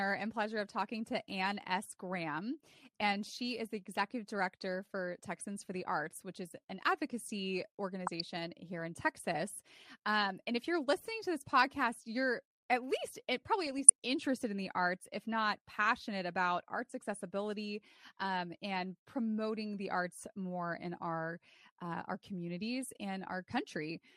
and pleasure of talking to Anne S. Graham. And she is the executive director for Texans for the Arts, which is an advocacy organization here in Texas. Um, and if you're listening to this podcast, you're at least it eh, probably at least interested in the arts if not passionate about arts accessibility um, and promoting the arts more in our uh, our communities and our country